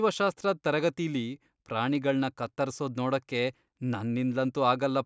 ಜೀವಶಾಸ್ತ್ರದ್ ತರಗತಿಲಿ ಪ್ರಾಣಿಗಳ್ನ ಕತ್ತರ್ಸೋದ್ ನೋಡಕ್ಕೆ ನನ್ನಿಂದ್ಲಂತೂ ಆಗಲ್ಲಪ್ಪ.